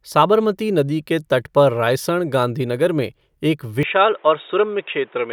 साबरमती नदी के तट पर रायसन, गांधीनगर में एक विशाल और सुरम्य क्षेत्र में